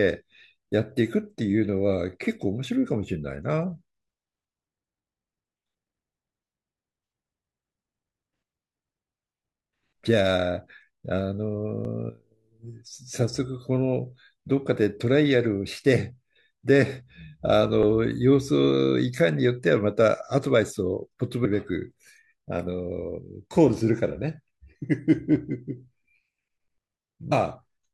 でやっていくっていうのは結構面白いかもしれないな。じゃあ、あのー早速このどっかでトライアルをして、で、あの様子をいかんによってはまたアドバイスを求めるべく、あのコールするからね。まあ、